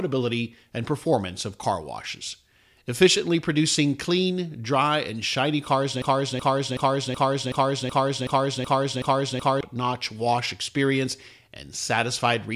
profitability and performance of car washes. Efficiently producing clean, dry, and shiny cars notch wash experience and satisfied